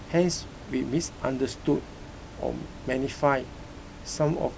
hence we misunderstood or some of